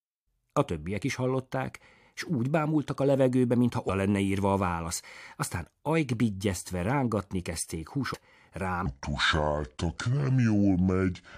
A többiek is hallották, és úgy bámultak a levegőbe, mintha oda lenne írva a válasz. Aztán ajkbigyeztve rángatni kezdték húsos rám tusáltak, nem jól megy,